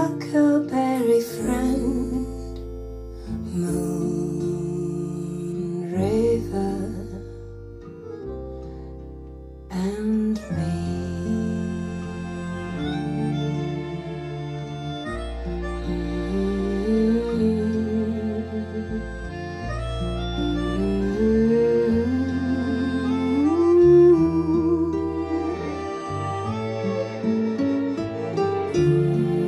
and me. Mm.